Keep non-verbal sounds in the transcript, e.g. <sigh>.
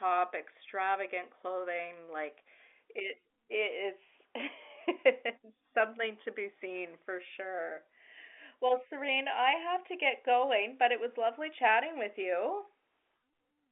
top, extravagant clothing, like it, it it's <laughs> it's something to be seen for sure. Well, Serene, I have to get going, but it was lovely chatting with you.